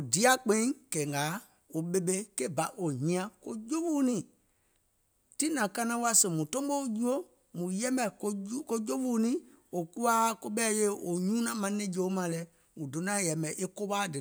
diȧ kpeiŋ kɛ̀ ngȧȧ wò ɓèmè ke bȧ wò hìȧŋ ko jewìuŋ niìŋ, tiŋ nȧŋ kanaŋ wa sèè mùŋ tomo wo juò, mùŋ yɛmɛ̀ ko jewiuŋ niìŋ, wò kuwaa koɓɛ̀i yèe wò nyuunȧŋ maŋ nɛ̀ŋjeuŋ mȧŋ lɛ, mùŋ donȧŋ yɛ̀mɛ̀ ke kowaa